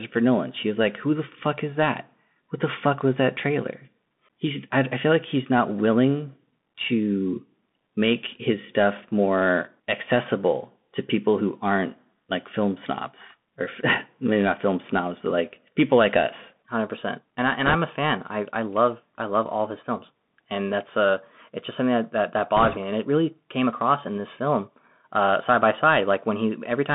Nolan, she was like, "Who the fuck is that? What the fuck was that trailer?" He's I, I feel like he's not willing to make his stuff more accessible to people who aren't like film snobs or maybe not film snobs, but like people like us hundred percent. And I and I'm a fan. I, I love I love all of his films, and that's uh it's just something that, that that bothers me, and it really came across in this film, uh side by side. Like when he every time